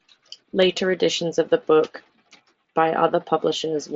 Later editions of the book by other publishers were